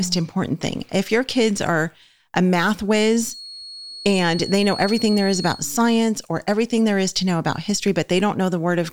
important thing. If your kids are a math whiz and they know everything there is about science or everything there is to know about history, but they don't know the word of